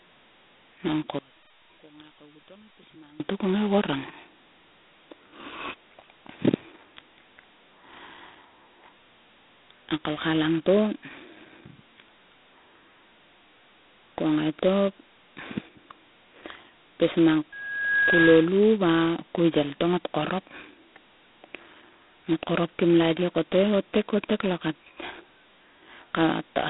Nangko, ko ngai kogu to ngai pis mang to kngai gorang. Ma kolkha langto. ko ngai to, pis mang kol lo lu va ko yel to ngot korop. Ngot korop kim a ye ko tngai otek. otek lokat. Ka a